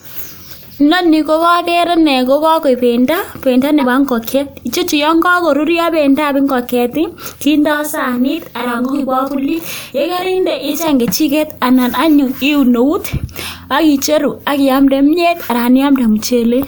Inoni koger ane ko kagoik bendo, bendo nebo ngokiet. Icheju yon kagoruryo bendab ngokiet kindo sanit anan ko kibokulit, ye korinde icheng kechiget anan anyun iun eut ak icheru ak iamde kimyet anan iamde muchelek.